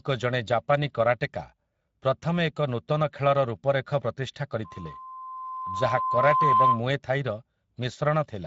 ଜଣେ ଜାପାନୀ କରାଟେକା ପ୍ରଥମେ ଏକ ନୂତନ ଖେଳର ରୂପରେଖ ପ୍ରତିଷ୍ଠା କରିଥିଲେ ଯାହା କରାଟେ ଏବଂ ମୁଏ ଥାଇର ମିଶ୍ରଣ ଥିଲା